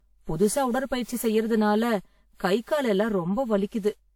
புதுசா உடற்பயிற்சி செய்யறதுனால கை கால் எல்லாம் ரொம்ப வலிக்குது.